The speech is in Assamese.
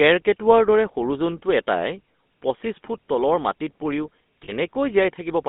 কেৰ্কেটুৱাৰ দৰে সৰু জন্তু এটাই ২৫ ফুট তলৰ মাটিত পৰিও কেনেকৈ জীয়াই থাকিব